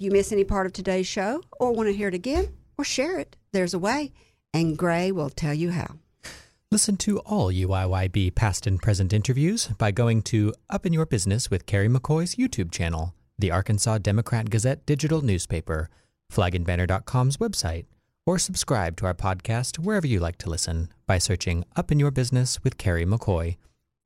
you miss any part of today's show or want to hear it again or share it, there's a way, and Gray will tell you how. Listen to all UIYB past and present interviews by going to Up in Your Business with Carrie McCoy's YouTube channel the Arkansas Democrat Gazette digital newspaper, flagandbanner.com's website, or subscribe to our podcast wherever you like to listen by searching Up in Your Business with Carrie McCoy.